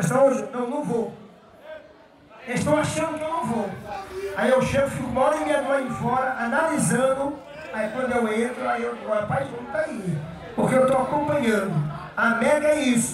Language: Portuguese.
festa hoje? Não, não vou. Eles estão achando que eu não vou. Aí eu chego, fico uma hora e meia do lado de fora, analisando. Aí quando eu entro, aí eu digo, rapaz, como está aí? Porque eu estou acompanhando. A mega é isso.